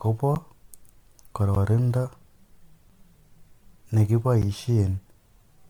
agobo kororindo nekiboisiet